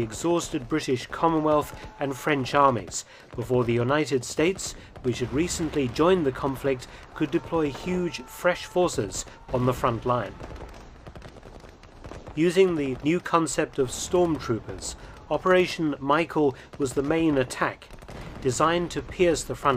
exhausted British Commonwealth and French armies before the United States, which had recently joined the conflict, could deploy huge fresh forces on the front line. Using the new concept of stormtroopers, Operation Michael was the main attack designed to pierce the front